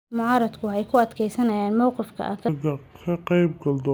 Mucaaradku waxa ay ku adkaysanayaan mawqifka ah ka qayb galka